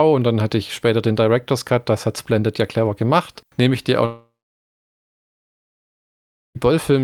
auch und dann hatte ich später den Directors Cut, das hat Splendid ja clever gemacht. Nehme ich dir auch Bollfilme